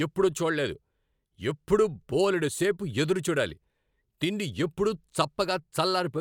చూడలేదు. ఎప్పుడూ బోలెడు సేపు ఎదురు చూడాలి, తిండి ఎప్పుడూ చప్పగా చల్లారిపోయి